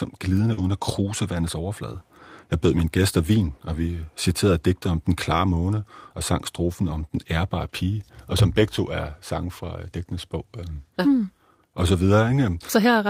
glidende uden at kruse vandets overflade. Jeg bød mine gæster vin, og vi citerede digter om den klare måne, og sang strofen om den ærbare pige, og som begge to er sang fra øh, digtenes bog. Øhm, ja. Og så videre. Ikke? Så her er